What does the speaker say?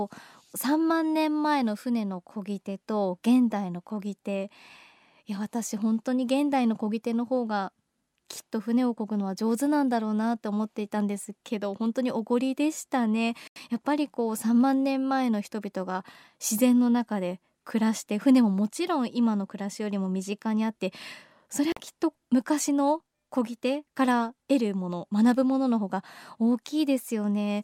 3万年前の船の漕ぎ手と現代の漕ぎ手いや私本当に現代の漕ぎ手の方がきっと船を漕ぐのは上手なんだろうなと思っていたんですけど本当におごりでしたねやっぱりこう3万年前の人々が自然の中で暮らして船ももちろん今の暮らしよりも身近にあってそれきっと昔の漕ぎ手から得るもの学ぶものの方が大きいですよね